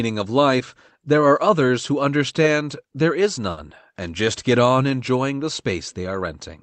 of life, there are others who understand there is none and just get on enjoying the space they are renting.